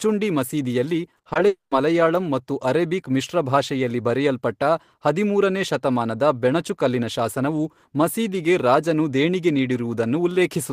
ಮುಚುಂಡಿ ಮಸೀದಿಯಲ್ಲಿ, ಹಳೆಯ ಮಲಯಾಳಂ ಮತ್ತು ಅರೇಬಿಕ್ ಮಿಶ್ರ ಭಾಷೆಯಲ್ಲಿ ಬರೆಯಲ್ಪಟ್ಟ ಹದಿಮೂರನೇ ಶತಮಾನದ ಬೆಣಚು ಕಲ್ಲಿನ ಶಾಸನವು, ಮಸೀದಿಗೆ ರಾಜನು ದೇಣಿಗೆ ನೀಡಿರುವುದನ್ನು ಉಲ್ಲೇಖಿಸುತ್ತದೆ.